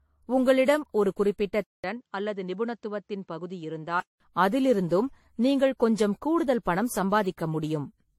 உங்களிடம் ஒரு குறிப்பிட்ட திறன் அல்லது நிபுணத்துவத்தின் பகுதி இருந்தால், அதிலிருந்தும் நீங்கள் கொஞ்சம் கூடுதல் பணம் சம்பாதிக்க முடியும்.